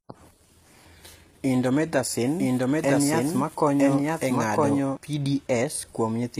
Indomethacin (in-doh-METH-ah-sin) en yath makonyo e ng'ado PDAs kuom nyithindo